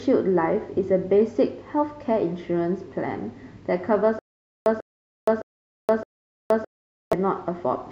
Life is a basic healthcare insurance plan that covers cannot afford